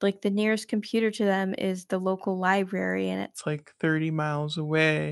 Like the nearest computer to them is the local library and it's like 30 miles away